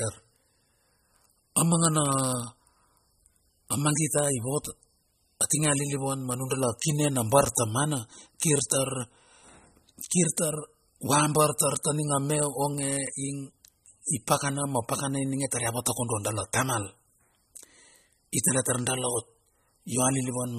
tar, a mangana mang it ai ivot a tinge a lilivan ma nudala kine na bartamana kir tar, kir tar vabar taurta ninga meonge ing i pakana ma pakana ininge tar ia vatakodo dala tamal. I tale tar dale ot, yoali livuan